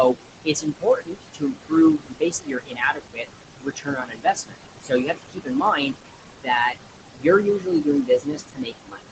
it's important to improve your basically your inadequate return on investment. So you have to keep in mind that you're usually doing business to make money. You want to